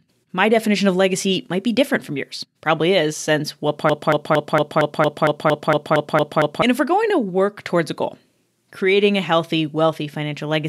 My definition of legacy might be different from yours, probably is, since what part And if we're going to work towards a goal, creating a healthy, wealthy financial legacy,